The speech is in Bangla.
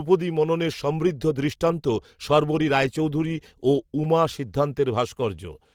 ধ্রুপদী মননের সমৃদ্ধ দৃষ্টান্ত শর্বরী রায়চৌধুরী, ও, উমা সিদ্ধান্তের ভাস্কর্য